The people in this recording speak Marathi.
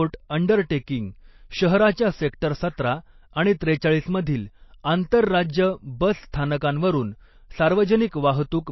अंडरटेकिंग, शहराच्या सेक्टर सतरा आणि त्रेचाळीस मधील आंतरराज्य बस स्थानकांवरून सार्वजनिक वाहतूक